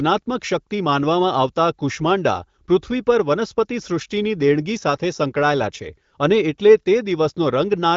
સર્જનાત્મક શક્તિ માનવામાં આવતા, કુષ્માંડા પૃથ્વી પર વનસ્પતિ સૃષ્ટિની દેણગી સાથે સંકળાયેલા છે અને એટલે તે દિવસનો રંગ